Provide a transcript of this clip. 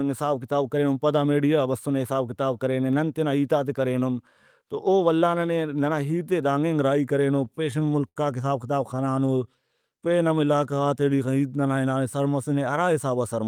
حساب کتاب کرینن پدا میڈیا غا بسُنے حساب کتاب کرینے۔ نن تینا ہیتاتے کرینُن تو او ولا ننے ننا ہیتے دانگ اینگ راہی کرینو پیشہ ملکاک حساب کتاب خنانو پین ہم علاقہ غاتے ٹی ہیت ننا ہنانے سر مسُنے ہرا حسابا سر